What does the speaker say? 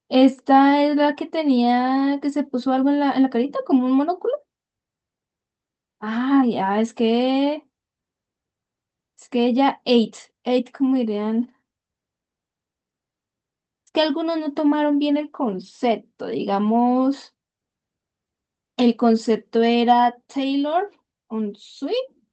Esta es la que tenía, que se puso algo en la, en la carita, como un monóculo. Ah, ya, es que, es que ella ate, ate como dirían. Es que algunos no tomaron bien el concepto, digamos, el concepto era Taylor on suit,